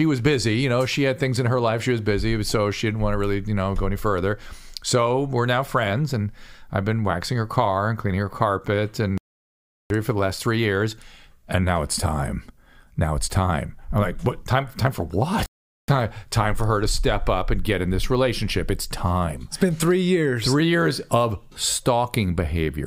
was busy. You know, she had things in her life. She was busy, so she didn't want to really, you know, go any further. So we're now friends, and I've been waxing her car and cleaning her carpet and laundry for the last three years and now it's time. Now it's time. I'm like, what time? Time for what? time, time for her to step up and get in this relationship. It's time. It's been three years. Three years of stalking behavior.